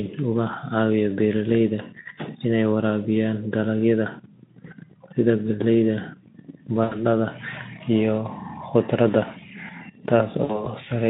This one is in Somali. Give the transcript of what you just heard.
uga hayo beeraleyda inay waraabiyaan dalagyada sida galayda baradhada iyo khudradda taas sare